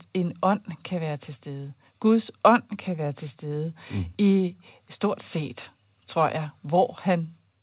en ånd kan være til stede, Guds ånd kan være til stede mm. i stort set, tror jeg, hvor han